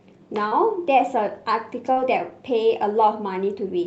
now that's an article I would pay a lot of money to read